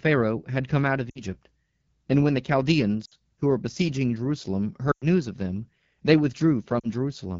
Pharaoh had come out of Egypt. And when the Chaldeans, who were besieging Jerusalem, heard news of them, they withdrew from Jerusalem.